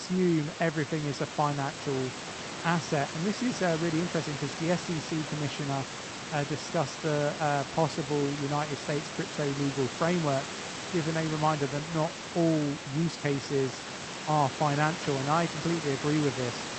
assume everything is a financial asset. And this is uh, really interesting because the SEC commissioner uh, discussed the uh, possible United States crypto legal framework, given a reminder that not all use cases are financial. And I completely agree with this.